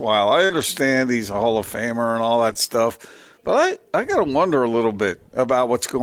while. I understand he's a Hall of Famer and all that stuff, but I I got to wonder a little bit about what's